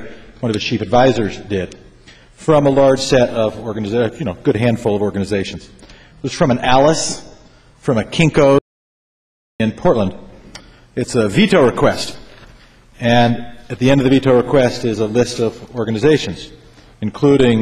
one of his chief advisors did, from a large set of organizations, you know, good handful of organizations. It was from an Alice, from a Kinko's in Portland. It's a veto request. And at the end of the veto request is a list of organizations, including